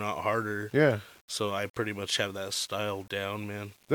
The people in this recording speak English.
not harder. Yeah. So I pretty much have that style down, man. That's